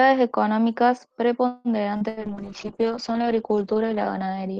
económicas preponderantes del municipio son la agricultura y la ganadería.